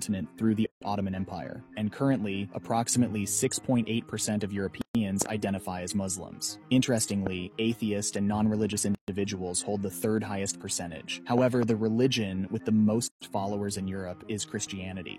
continent through the Ottoman Empire, and currently, approximately 6.8% of Europeans identify as Muslims. Interestingly, atheist and non religious individuals hold the third highest percentage. However, the religion with the most followers in Europe is Christianity.